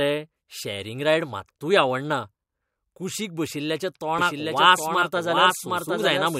sharing ride मात्तूय आवडना, कुशीक बशिल्ल्याच्या तोंडाक वास मारता जाल्यार सोंसूंक जायना